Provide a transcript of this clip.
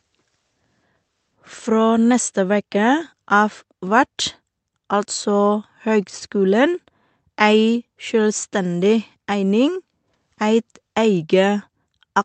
Frå neste veke av vert altså høgskulen ei sjølvstendig eining, eit eige